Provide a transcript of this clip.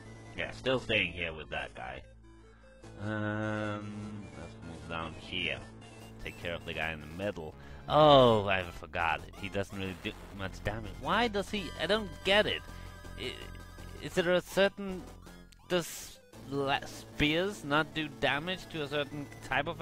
Yeah, still staying here with that guy. Um, let's move down here. Take care of the guy in the middle. Oh, I forgot. He doesn't really do much damage. Why does he? I don't get it. Is there a certain... Does spears not do damage to a certain type of